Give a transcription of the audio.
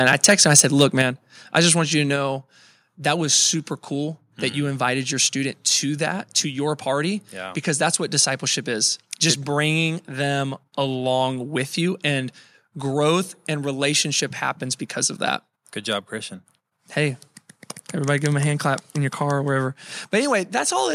And I texted him, I said, Look, man, I just want you to know that was super cool that mm-hmm. you hmm. invited your student to that, to your party, yeah. because that's what discipleship is just bringing them along with you. And growth and relationship happens because of that. Good job, Christian. Hey, Everybody give them a hand clap in your car or wherever. But anyway, that's all it